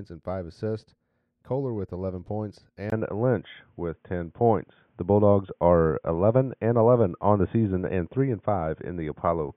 and 5 assists. Kohler with 11 points and Lynch with 10 points. The Bulldogs are 11 and 11 on the season and 3 and 5 in the Apollo